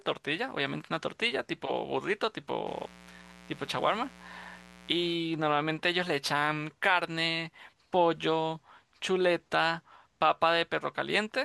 tortilla, obviamente una tortilla, tipo burrito, tipo, tipo shawarma. Y normalmente ellos le echan carne, pollo, chuleta, papa de perro caliente,